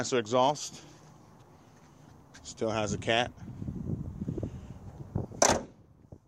exhaust. Still has a cat.